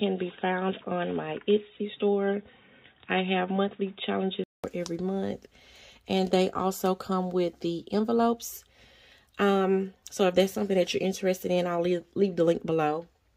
can be found on my Etsy store. I have monthly challenges for every month. And they also come with the envelopes. Um, so if that's something that you're interested in, I'll leave, leave the link below